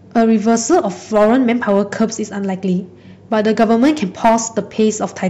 a reversal of foreign manpower curbs is unlikely but the government can pause the pace of